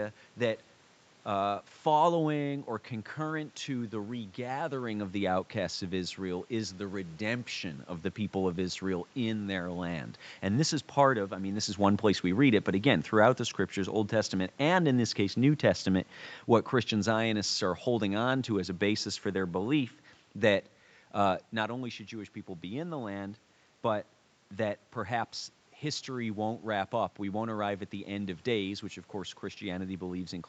that uh, following or concurrent to the regathering of the outcasts of Israel is the redemption of the people of Israel in their land. And this is part of, I mean, this is one place we read it, but again, throughout the scriptures, Old Testament and in this case, New Testament, what Christian Zionists are holding on to as a basis for their belief that uh, not only should Jewish people be in the land, but that perhaps history won't wrap up. We won't arrive at the end of days, which of course Christianity believes